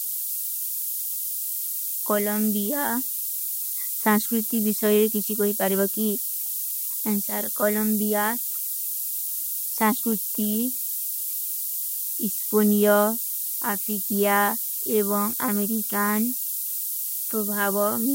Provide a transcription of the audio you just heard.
କଲମ୍ବିଯାତ, ସାଂସ୍କୃତି ଵିଶଯରେ କିସୀ କୋଈ ପାରେବା କୀ। ଅନ୍ଶାର କଲମ୍ବିଯାତ, ସାଂସ୍କୃତି, ଇସ୍ପୋନିଯା, ଆଫିକିଯା ଏବାଂଗ ଅମେରିକାନ ପ୍ରଭାଵା